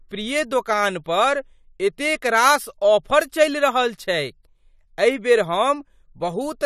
प्रिय दोकान पर एतेक रास ऑफर चलि रहल छैक। एहि बेर हम बहुत